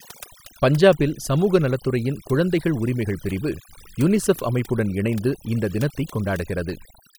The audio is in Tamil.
பஞ்சாபில் சமூக நலத்துறையின் குழந்தைகள் உரிமைகள் பிரிவு, யுனிசெஃப் அமைப்புடன் இணைந்து இந்த தினத்தைக் கொண்டாடுகிறது.